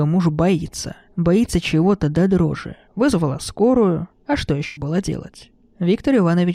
муж боится. Боится чего-то до дрожи. Вызвала скорую, а что еще было делать? Виктор Иванович